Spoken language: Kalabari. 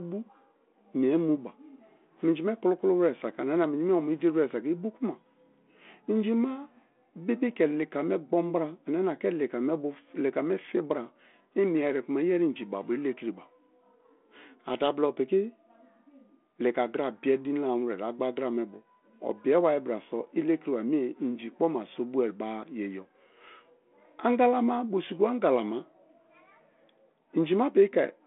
bu̱ mie mu ba, minji kulu-kulu were saki ania nia minji me omo̱ ideri were saki ibokuma minji̱ ma bebi̱ ke lika me gbon bara ania-nia ke lika me fi̱ bara i mie erikuma iyerinji babo ilekiriba. Atabila o piki lika agra biye din lamawere agba agra me̱ bo̱ obiye were bra so i lekiriba me̱ inji kpoma soboi̱ yeyo. Angala ma bu su wa angala ma inji ma piki ke